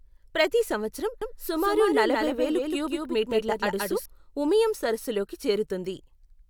ప్రతి సంవత్సరం సుమారు నలభై వేలు క్యూబిక్ మీటర్ల అడుసు ఉమియం సరస్సులోకి చేరుతుంది.